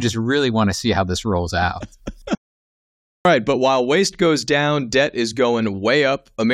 just really want to see how this rolls out. right, but while waste goes down, debt is going way up.